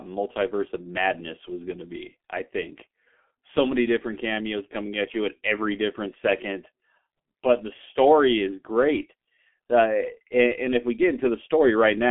Multiverse of Madness was going to be, I think. So many different cameos coming at you at every different second, but the story is great. Uh, and, and if we get into the story right now,